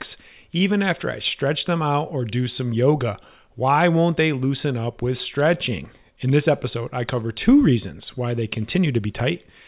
even after I stretch them out or do some yoga. Why won't they loosen up with stretching? In this episode, I cover two reasons why they continue to be tight,